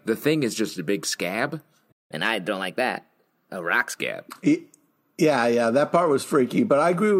the thing is just a big scab, and I don't like that. A rock scab. It- yeah, yeah, that part was freaky, but I agree